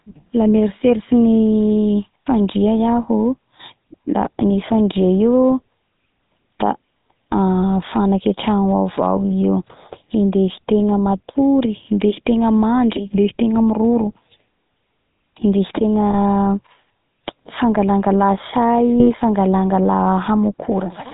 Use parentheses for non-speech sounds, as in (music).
La mieritseritsy ny fandria iaho o da i fandria io da (hesitation) an fanaky atrano ao avao i io; indesitegna matory indesitegna mandry indesitegna miroro indesitegna fangalangala say fangalangala hamokora